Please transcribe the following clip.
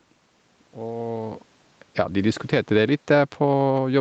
Og, ja, de diskuterte det litt der på jobbintervjuet.